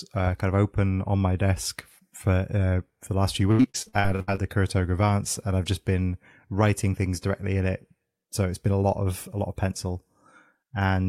uh, kind of open on my desk for uh, for the last few weeks, and I've had the Kuru Toga Advance, and I've just been writing things directly in it so it's been a lot of a lot of pencil, and